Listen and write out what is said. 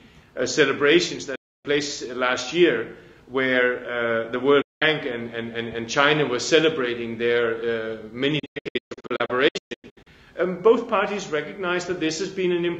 uh, celebrations that place last year, where uh, the World Bank and, and, and, China were celebrating their many decades of collaboration, um, both parties recognize that this has been an